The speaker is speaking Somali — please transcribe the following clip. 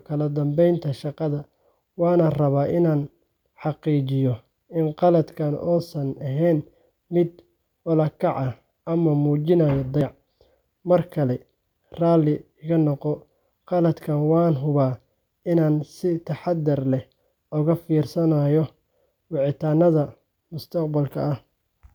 iyokala dambeynta shaqada, waxaana rabaa inaan xaqiijiyo in qaladkan uusan ahayn mid ula kac ah ama muujinaya dayac. Mar kale raalli iga noqo qaladkan, waanahubaa in aan si taxaddar leh uga fiirsandoono wicitaannada mustaqbalka.